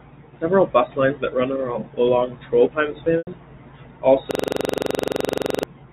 Several bus lines that run along Trondheimsveien also